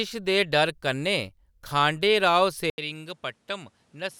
दे डर कन्नै, खांडे राव सेरिंगपट्टम नस्सी